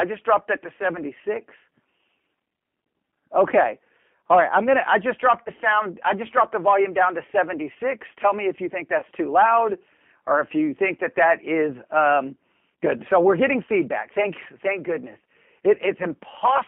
just dropped that to 76. Okay. All right. I'm going to, I just dropped sound, I just dropped the volume down to 76. Tell me if you think that's too loud or if you think that that is um, good. So we're getting feedback. Thank, thank goodness. It, it's impossible